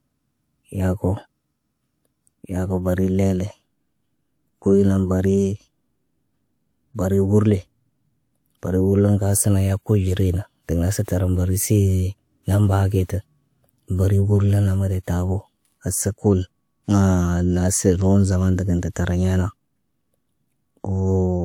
Yako, yako bari lele kuunam bari, bari wurli. Bari wurlaŋg kə hasana yaa kuy ɟerina. Ndeka hasa tar mbar rusii, naŋg mbaa ge ta. Mbari gurlena made tabo, hase kul. naase roon zaman daadan tariyana. Woo